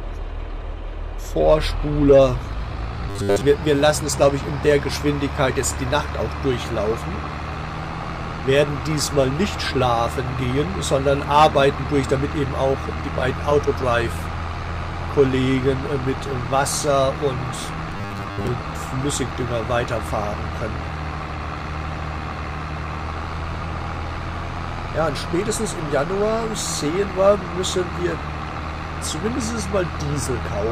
Vorspuler. Beziehungsweise wir, wir lassen es, glaube ich, in der Geschwindigkeit jetzt die Nacht auch durchlaufen. Werden diesmal nicht schlafen gehen, sondern arbeiten durch, damit eben auch die beiden Autodrive-Kollegen äh, mit Wasser und äh, Flüssigdünger weiterfahren können. Ja, und spätestens im Januar sehen wir, müssen wir zumindest mal Diesel